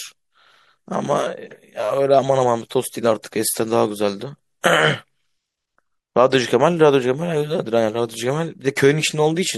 Ama ya öyle aman aman bir tost değil artık eskiden daha güzeldi. Radyocu Kemal, Radyocu Kemal, ay, Radyo- Radyo- Radyocu Kemal. Bir de köyün içinde olduğu için